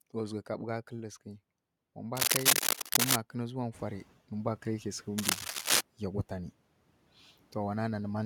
wa zugha ká ɓugha kǝ́lǝ́ sǝghǝ, wa mbwa kai makǝnǝ sǝghǝrǝ nfwaɗǝ nǝ mbwa kǝ́lǝ́ thyi sǝghǝ mbǝ ghyi, ghya gutanǝ. To wana nanǝ man